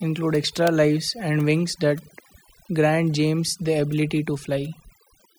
include extra lives and wings that grant James the ability to fly.